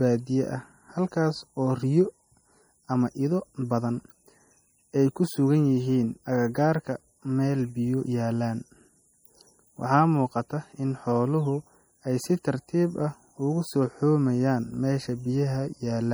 baadiye ah, halkaas oo riyo ama ido badan ay ku sugan yihiin agagaarka meel biyo yaallaan. Waxaa muuqata in xooluhu ay si tartiib ah ugu soo xoomayaan meesha biyaha yaallaan,